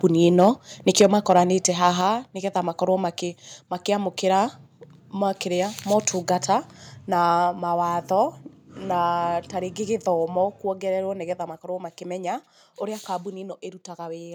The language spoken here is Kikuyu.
kambuni ĩno, nĩkĩo makoranĩte haha nĩ getha makorwo makĩmũkĩra motungata, na mawatho, na tarĩngĩ gĩthomo kuongererwo nĩ getha makorwo makĩmenya ũrĩa kambuni ĩno ĩrutaga wĩra,